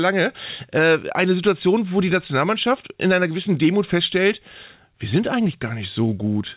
lange, äh, eine Situation, wo die Nationalmannschaft in einer gewissen Demut feststellt, wir sind eigentlich gar nicht so gut.